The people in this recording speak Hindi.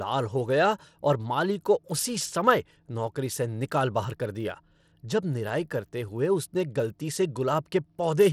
लाल हो गया और माली को उसी समय नौकरी से निकाल बाहर दिया जब निराई करते हुए उसने गलती से गुलाब के पौधे